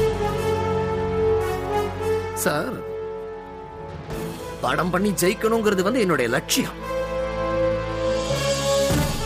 sir படம் பண்ணி ஜெயிக்கணுங்கிறது வந்து என்னுடைய லட்சியம்